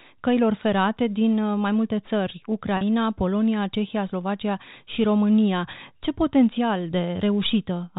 căilor ferate din uh, mai multe țări, Ucraina, Polonia, Cehia, Slovacia și România. Ce potențial de reușită